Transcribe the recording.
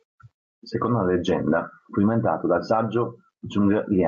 Secondo la leggenda, fu inventato dal saggio Zhuge